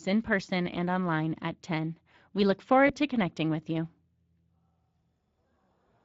in person and online at 10. We look forward to connecting with you.